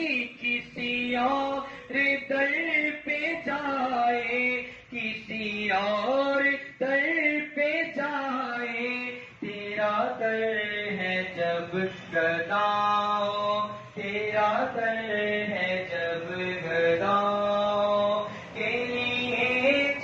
हृदय पे जाए किसी और दर पे जाए तेरा दर है जब गदाओ तेरा दर है जब गदाओ के लिए